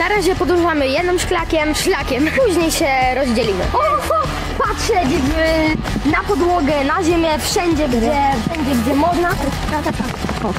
razie podążamy jednym szklakiem, szlakiem. Później się rozdzielimy. O, patrzę na podłogę, na ziemię, wszędzie gdzie, wszędzie, gdzie można. Tak, tak, tak. O,